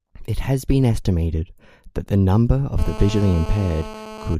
It has been estimated that the number of the visually impaired could